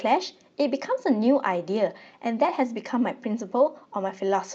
clash it becomes a new idea and that has become my principle or my philosophy